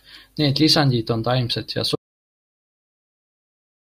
Need lisandid on taimsed ja